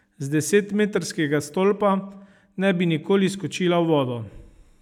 Z desetmetrskega stolpa ne bi nikoli skočila v vodo.